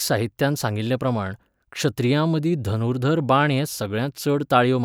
साहित्यांत सांगिल्लेप्रमाण क्षत्रियांमदीं धनुर्धर बाण हें सगळ्यांत चड ताळयो